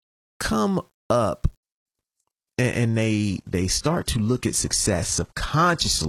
come up and, they they start to look at success subconsciously